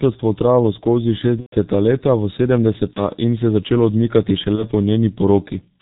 prijateljstvo trajalo skozi šestdeseta leta v sedemdeseta in se začelo odmikati šele po njeni poroki.